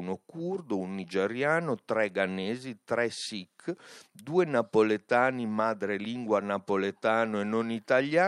uno curdo, un nigeriano, tre ghanesi, tre sikh, due napoletani madrelingua napoletano e non italiano